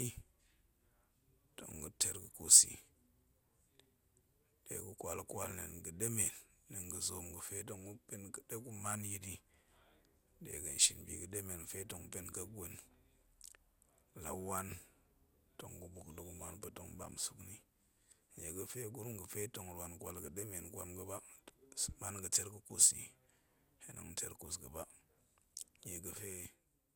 ni tong ga̱teer gakus ni ɗe ga̱ kwal kwal nɗa̱a̱n ga̱demen nɗa̱a̱n gazoom cafe tans gupen ɗe gu man yit yi dega̱n shon bi ga̱ɗemen ga̱fe tong pen kek gwen lawan, tong gu 3uk da̱gu man pa̱tong ɗam suk nni, nnie ga̱fe gurum ga̱fe tong rwan kwal ga̱ɗemen nkwam ga̱ ba, man ga̱ teer ga̱kus ni, hen hong teer kus ga̱ba, nnie ga̱fe